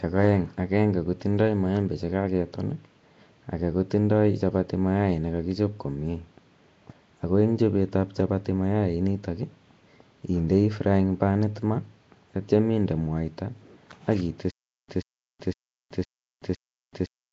aeng'. Agnge ko tindai maembe che kaketon ake kotindai chapati mayai. Ako eng' chopetap chapati mayai initok inde frying pan ma atiam inde mwaita ak iteschi